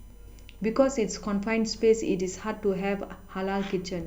because it's confined space it is hard to have halal kitchen